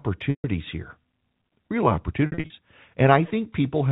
opportunities here, real opportunities. And I think people have